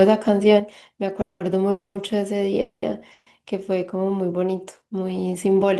esa canción, me acuerdo mucho de ese día que fue como muy bonito, muy simbólico, la verdad.